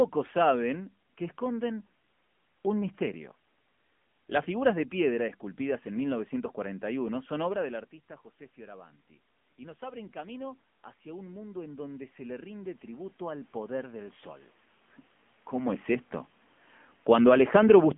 pocos saben que esconden un misterio. Las figuras de piedra esculpidas en 1941 son obra del artista José Fioravanti y nos abren camino hacia un mundo en donde se le rinde tributo al poder del sol. ¿Cómo es esto? Cuando Alejandro